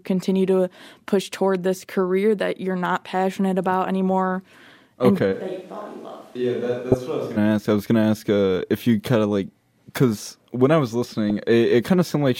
continue to push toward this career that you're not passionate about anymore okay that you thought you loved yeah that, that's what i was gonna ask i was gonna ask uh, if you kind of like because when i was listening it, it kind of seemed like